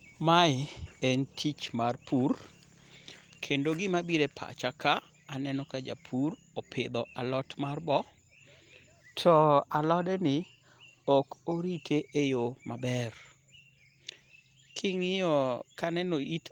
Mae en tich mar pur, kendo gimabiro e pacha ka, aneno ka japur opidho alot mar bo, to alodni ok orite e yo maber. Kaneno it